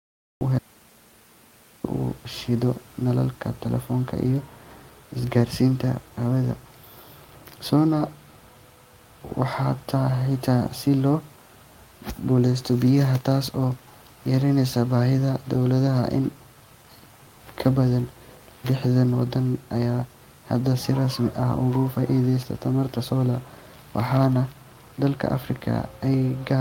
u uu ku shido nalalka, taleefanka iyo biyo-fadhiye. Waxaa sidoo kale suurto gal ah in la isticmaalo solar water heaters si loo kululeeyo biyaha, taas oo yareyneysa baahida tamarta kale sida shidaalka ama korontada dowladda. In ka badan lixdan waddan ayaa hadda si rasmi ah uga faa’iideysta tamarta solar, waxaana dalalka Afrika ay gaar